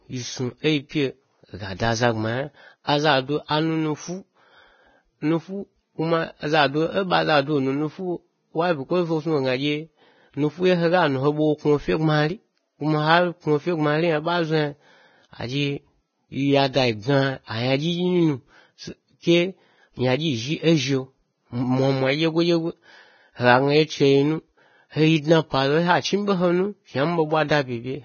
yi snu eyi pyi’o ga da za gbma yna hna, azado a-nu nufu-nufu kuma, ẻ zado, eɓaza wo nu nufu why because eza snu waga gna ɗye-nufu, ɗye hega nu he ɓwa wo chwna efye gbmari kuma, ha chwna efye gbman hna eɓe a zo yna. A ɗye ya da gna aynadyi nyi na be, ynadyi zhi e zhi’o mwamwa ɗyegoi ɗyegoi. Hega gna ɗye chewyi nu, heyi dnapma be, ha dmiba he nu n shna ni ɓe ɓwada bya bye,